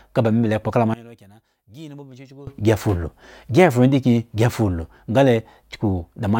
kaba me la ekpo kala moawyen lo kena, gi ya numubin chuchku gi fuulu, gi vhro ndigyin gifuulu nga le chuku da,